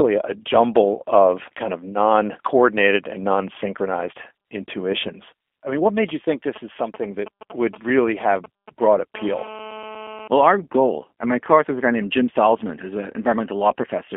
really a jumble of kind of non coordinated and non synchronized intuitions. I mean, what made you think this is something that would really have broad appeal? Well, our goal, and my co author is a guy named Jim Salzman, who's an environmental law professor